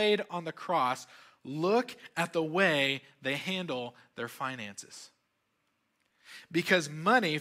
on the cross, look at the way they handle their finances. Because money,